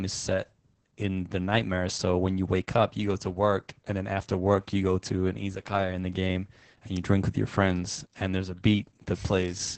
is set in the nightmare. So when you wake up, you go to work, and then after work, you go to an izakaya in the game, and you drink with your friends. And there's a beat that plays